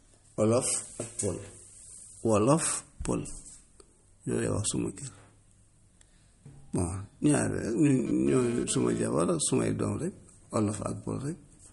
Olof ak pël, wolof, pël lañoo wax suma kër. bon ñaar yooyu ñun suma jabar ak sumay doom rek olof ak pël rek